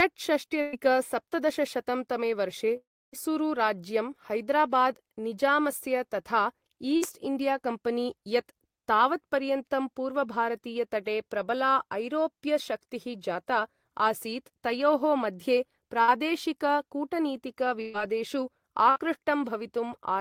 षट्षष्ट्यधिक सप्तदशशतं तमे वर्षे मैसूरुराज्यं, हैदराबाद् निजामस्य तथा ईस्ट् इण्डिया कम्पनी यत् तावत्पर्यन्तं पूर्वभारतीयतटे प्रबला ऐरोप्यशक्तिः जाता आसीत् तयोः मध्ये प्रादेशिक कूटनीतिक विवादेषु आकृष्टं भवितुम्